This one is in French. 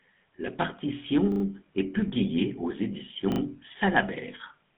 La partition est publiée aux éditions Salabert.